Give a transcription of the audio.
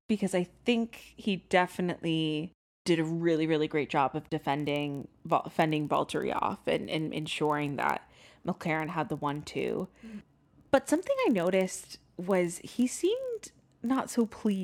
because I think he definitely did a really really great job of defending defending Valtteri off and, and ensuring that McLaren had the one two. But something I noticed was he seemed not so